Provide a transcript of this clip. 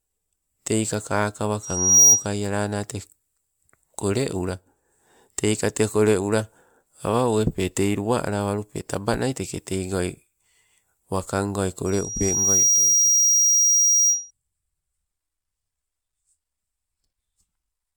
teika kaka wakang mokai alana tee, kole ula, teika tee kole ula awa owepe luwa alawalupe tabanai teigoi wakangoi kole upengoi otoi tope.